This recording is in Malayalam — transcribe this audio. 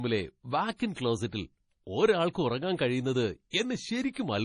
വാക്ക് ഇൻ ക്ലോസറ്റിൽ ഒരാൾക്ക് ഉറങ്ങാൻ കഴിയുന്നത് എന്നെ ശരിക്കും